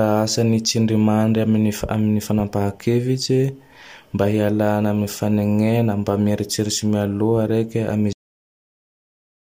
asan'ny tsindrimandry aminy amin'ny fanapahan-kevitsy. Mba hialana amin'ny fanegnena. Mba mieritseritse mialoha reke amy